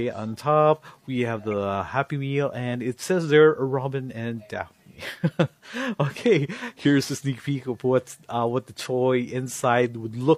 on top we have the Happy Meal, and it says there Robin and Daphne. okay, here's a sneak peek of what uh, what the toy inside would look